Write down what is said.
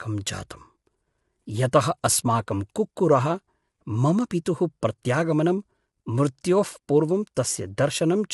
जातम्, यतः अस्माकं कुक्कुरः मम पितुः प्रत्यागमनं, मृत्योः पूर्वं तस्य दर्शनं